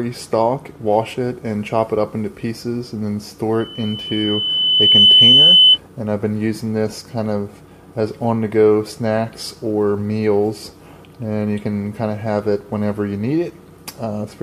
stalk, wash it, and chop it up into pieces, and then store it into a container. And I've been using this kind of as on the go snacks or meals, and you can kind of have it whenever you need it. Uh, it's